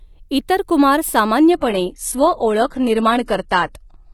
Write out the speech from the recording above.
इतर कुमार सामान्यपणे स्वओळख निर्माण करतात.